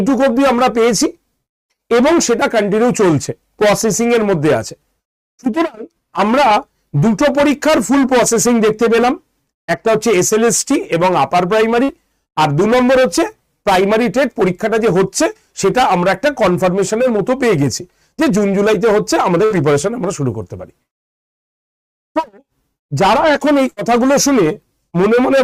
এইটুকু অব্দি আমরা পেয়েছি এবং সেটা কন্টিনিউ চলছে প্রসেসিং এর মধ্যে আছে সুতরাং আমরা দুটো পরীক্ষার ফুল প্রসেসিং দেখতে পেলাম একটা হচ্ছে টি এবং আপার প্রাইমারি আর দু নম্বর হচ্ছে প্রাইমারি টেট পরীক্ষাটা যে হচ্ছে সেটা আমরা একটা কনফার্মেশনের মতো পেয়ে গেছি যে জুন জুলাইতে হচ্ছে আমাদের প্রিপারেশন আমরা শুরু করতে পারি যারা এখন এই কথাগুলো শুনে মনে মনে